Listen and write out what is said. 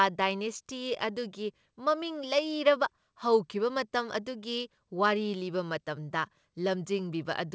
dynasty ꯑꯗꯨꯒꯤ ꯃꯃꯤꯡ ꯂꯩꯔꯕ ꯍꯧꯈꯤꯕ ꯃꯇꯝ ꯑꯗꯨꯒꯤ ꯋꯥꯔꯤ ꯂꯤꯕ ꯃꯇꯝꯗ ꯂꯝꯖꯤꯡꯕꯤꯕ ꯑꯗꯨ